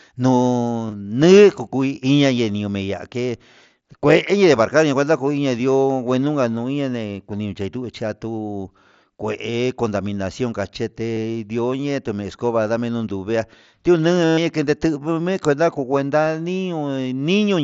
no ni kukui, inño niya'a kué kueiña ndemakade kue iniya ndió ngueno nganuña nde kudeyuu chingatuu kué contaminación, unkachete ndi'o ndomie escoba ndañanuu ve ndunuu ndenekete ndume'e kada kuukuenta nii un niño